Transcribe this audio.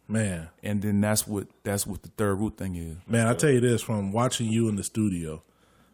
man. And then that's what that's what the third root thing is. Man, I tell you this from watching you in the studio,